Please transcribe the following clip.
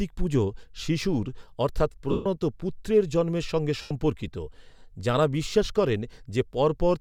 পুজো শিশুর প্রধানত পুত্রের জন্মের সঙ্গে সম্পর্কিত। যাঁরা বিশ্বাস করেন যে, পরপর